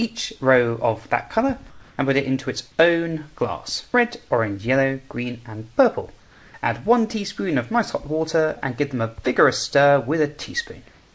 each row of that colour and put it into its own glass, red, orange, yellow, green and purple. Add one teaspoon of nice hot water and give them a vigorous stir with a teaspoon.